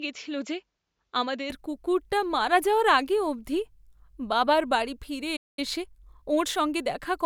গেছিল যে আমাদের কুকুরটা মারা যাওয়ার আগে অবধি বাবার বাড়ি ফিরে এসে ওঁর সঙ্গে দেখা